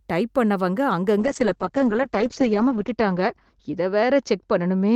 type பண்ணவங்க அங்கங்க சில பக்கங்கள டைப் செய்யாம விட்டுட்டாங்க... இத வேற செக் பண்ணணுமே...